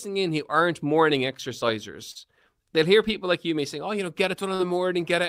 in who aren't morning exercisers, they'll hear people like you me saying, "Oh, you know, get it done in the morning, get it